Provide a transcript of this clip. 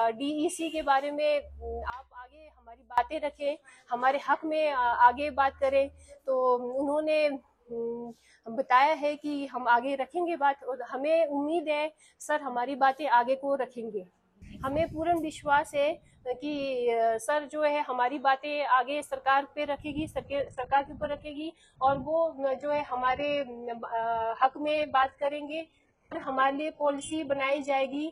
D C e के बारे में आप आगे हमारी बातें रखें हमारे हक में आगे बात करें तो उन्होंने बताया है कि हम आगे रखेंगे बात और हमें उम्मीद है सर हमारी बातें आगे को रखेंगे हमें पूर्ण विश्वास है कि सर जो है हमारी बातें आगे सरकार पे रखेगी सरकार के ऊपर रखेगी और वो जो है हमारे हक में बात करेंगे हमारे लिए पॉलिसी बनाई जाएगी